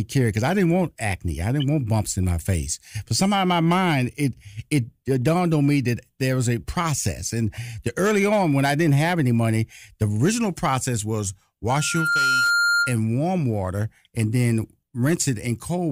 care because I didn't want acne. I didn't want bumps in my face. But somehow in my mind, it, it it dawned on me that there was a process. And the early on when I didn't have any money, the original process was wash your face in warm water and then rinse it in cold